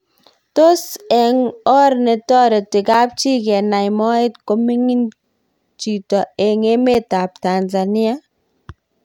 Tos, eng or ne netoreti kapchii kenai moet kominimg cbito eng emet ap. Tanzania?